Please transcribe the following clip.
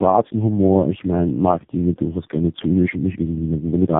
schwarzen Humor, ich meine, mag Dinge durchaus gerne zynisch und ich will niemanden damit